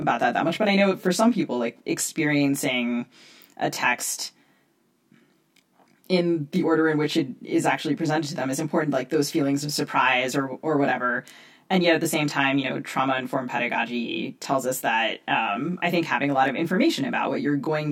about that that much, but I know for some people like experiencing a text in the order in which it is actually presented to them is important, like those feelings of surprise or or whatever. And yet, at the same time, you know, trauma informed pedagogy tells us that um, I think having a lot of information about what you're going